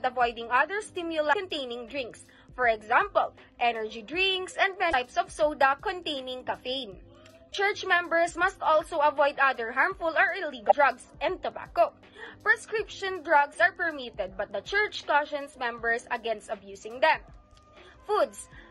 avoiding other stimulant containing drinks for example, energy drinks and many types of soda containing caffeine. Church members must also avoid other harmful or illegal drugs and tobacco. Prescription drugs are permitted but the church cautions members against abusing them. Foods.